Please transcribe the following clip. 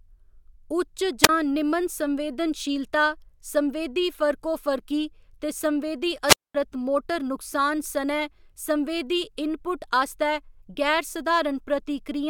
उच्च जां निमन संवेदनशीलता, संवेदी फर्कोफर्की, ते संवेदी अधारत मोटर नुकसान सनै संवेदी इनपुट आस्तै गैर सधारण प्रतिक्रियां